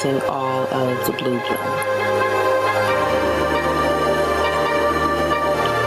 all of the blue blow.